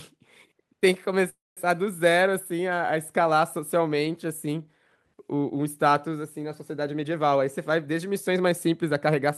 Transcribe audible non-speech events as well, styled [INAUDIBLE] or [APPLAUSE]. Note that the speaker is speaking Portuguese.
[LAUGHS] Tem que começar do zero, assim, a, a escalar socialmente, assim, o- um status assim na sociedade medieval. Aí você vai desde missões mais simples a carregar